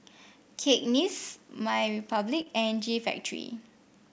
Cakenis MyRepublic and G Factory